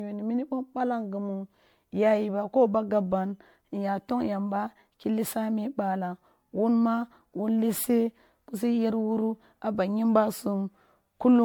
yuni mim bo nbalam gimu yayi ba ko ba ab ban nya tong yamba ki lissa mi balam, wun ma wu lisse kusi yer wuru aba yumbasum lulung